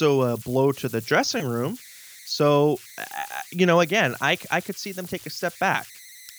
a blow to the dressing room. So, eh, you know, again, I I could see them take a step back.